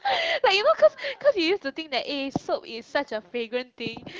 like you know cos cos you used to think that eh soap is such a fragrant thing